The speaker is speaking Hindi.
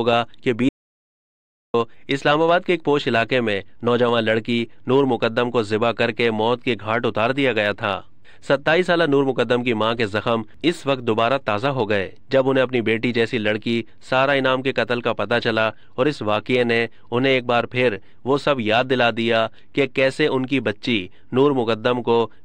होगा कि 20 को इस्लामाबाद के एक पोश इलाके में नौजवान लड़की नूर मुकदम को जिबा करके मौत के घाट उतार दिया गया था सत्ताईस साल नूर मुकदम की मां के जख्म इस वक्त दोबारा ताज़ा हो गए जब उन्हें अपनी बेटी जैसी लड़की सारा इनाम के कत्ल का पता चला और इस वाक़े ने उन्हें एक बार फिर वो सब याद दिला दिया कि कैसे उनकी बच्ची नूर मुकदम को